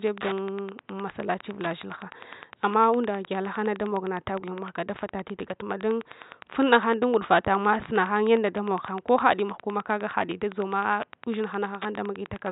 dun messalachi hang uvula shilhaamma unda gyehalhans damog nag nyen mangs dafalalt tugadunvun naghan dun ngudufa tanma sunshang yadda damoguhan lo hayad mahguma kaga hadi dadzoma ah ushinhanghahang damagi lszau